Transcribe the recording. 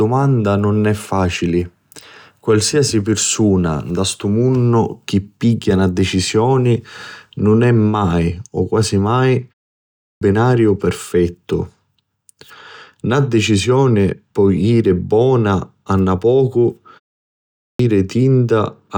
dumanda nun è facili. Qualsiasi pirsuna nta stu munnu chi pigghia na dicisioni nun è mai, o quasi mai, binariu perfettu. Na dicisioni po jiri bona a napocu jiri tinta ad